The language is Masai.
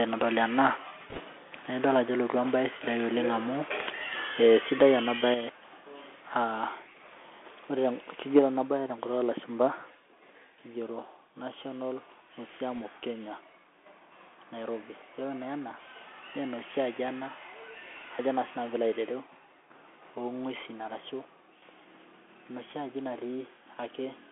tenadol ena, adol ajo elotu embae sidai oleng' amu esidai ena baye. Kigioro ena baye tenkutuk oolashumba, igiero national museum of Kenya Nairobi, yiolo naa ena, naa enoshi aji ena, ajo naa sinanu piilo aitereu, oongwesin arashu enoshi aaji natii ake